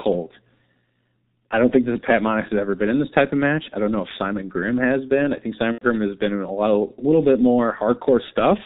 cold. I don't think this Pat Monix has ever been in this type of match. I don't know if Simon Grimm has been. I think Simon Grimm has been in a lot of little bit more hardcore stuff.